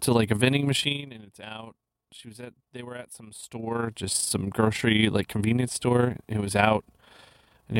to like a vending machine and it's out. She was at they were at some store, just some grocery like convenience store. It was out, and